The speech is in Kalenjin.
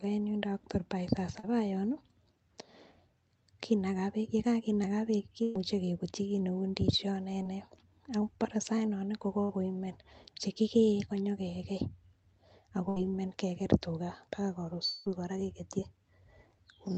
en yundo ak tor by saa saba yon kinaga beek. Ye kaginaga beek kimuchi kebutyi kit neu ndisiot ne nee, ak mbore saainon kogoimen, che kigee konyokegei agoimen keger tuga baga koron kora kegetyii